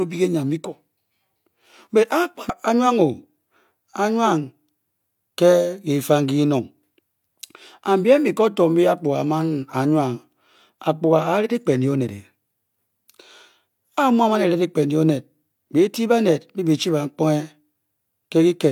le ayerm bukar but oyang oh ke kefang nke keni no but bem mbetu tor ke apkorga aweh apkorga a le lepkan ndi oned eh a mu leng be ti te pahed